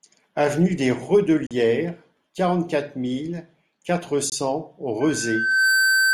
Avenue des Redellières, quarante-quatre mille quatre cents Rezé